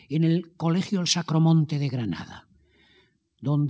en el Colegio El Sacromonte de Granada, donde